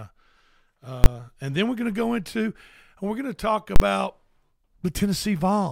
uh, and then we're going to go into and we're going to talk about the Tennessee Vols.